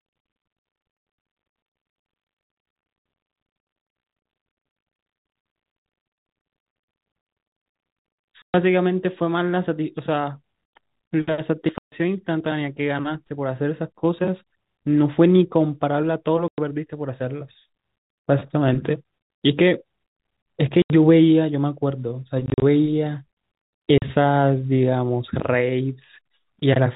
eso básicamente fue más la, sati- o sea, la satisfacción instantánea que ganaste por hacer esas cosas, no fue ni comparable a todo lo perdiste por hacerlas, básicamente. Y es que, es que yo veía, yo me acuerdo, o sea, yo veía esas, digamos, raves y a las